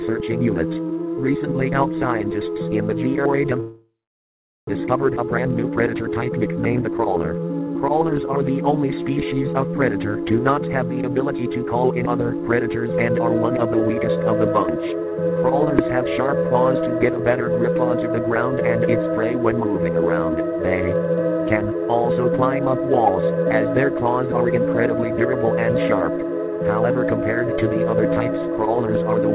researching unit. Recently out scientists in the GRA division discovered a brand new predator type nicknamed the crawler. Crawlers are the only species of predator to not have the ability to call in other predators and are one of the weakest of the bunch. Crawlers have sharp claws to get a better grip onto the ground and its prey when moving around. They can also climb up walls, as their claws are incredibly durable and sharp. However compared to the other types crawlers are the